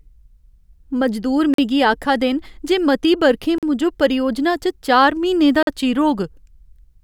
मजदूर मिगी आखा दे न जे मती बरखें मूजब परियोजना च चार म्हीनें दा चिर होग।